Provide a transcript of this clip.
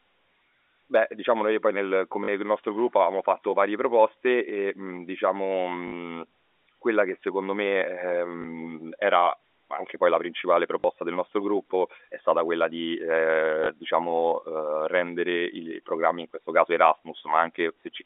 Beh, diciamo noi poi nel, come nostro gruppo avevamo fatto varie proposte e mh, mhmm, diciamo mh, mhmm, quella che secondo me ehm, era anche poi la principale proposta del nostro gruppo è stata quella di eh, diciamo eh, rendere i programmi in questo caso Erasmus ma anche se ci,